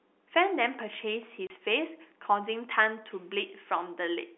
Fan then purchase his face causing Tan to bleed from the lip